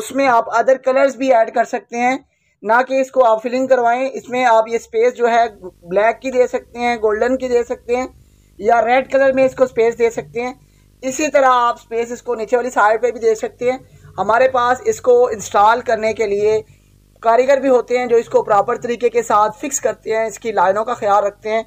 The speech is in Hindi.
उसमें आप अदर कलर्स भी ऐड कर सकते हैं ना कि इसको आप फिलिंग करवाएं इसमें आप ये स्पेस जो है ब्लैक की दे सकते हैं गोल्डन की दे सकते हैं या रेड कलर में इसको स्पेस दे सकते हैं इसी तरह आप स्पेस इसको नीचे वाली साइड पे भी दे सकते हैं हमारे पास इसको इंस्टॉल करने के लिए कारीगर भी होते हैं जो इसको प्रॉपर तरीके के साथ फिक्स करते हैं इसकी लाइनों का ख्याल रखते हैं